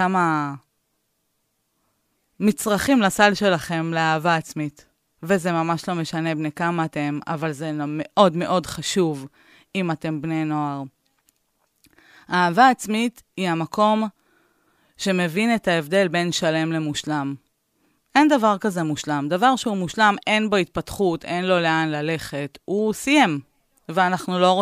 כמה מצרכים לסל שלכם לאהבה עצמית. וזה ממש לא משנה בני כמה אתם, אבל זה מאוד מאוד חשוב אם אתם בני נוער. אהבה עצמית היא המקום שמבין את ההבדל בין שלם למושלם. אין דבר כזה מושלם. דבר שהוא מושלם, אין בו התפתחות, אין לו לאן ללכת. הוא סיים, ואנחנו לא